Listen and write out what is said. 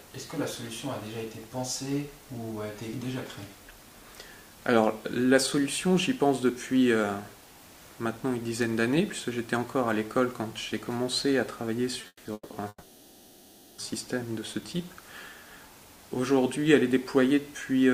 est-ce que la solution a déjà été pensée ou a été déjà créée Alors, la solution, j'y pense depuis... Euh, maintenant une dizaine d'années, puisque j'étais encore à l'école quand j'ai commencé à travailler sur un système de ce type. Aujourd'hui, elle est déployée depuis